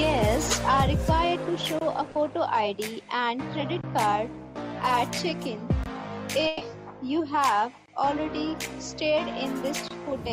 required to show a photo ID and credit card at check-in. If you have already stayed in this hotel,